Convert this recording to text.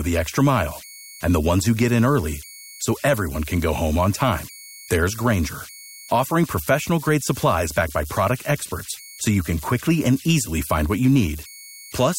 the extra mile and the ones who get in early so everyone can go home on time. There's Grainger, offering professional grade supplies backed by product experts so you can quickly and easily find what you need. Plus,